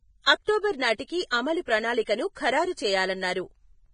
October నాటికి అమలు ప్రణాళికను ఖరారు చేయాలన్నారు.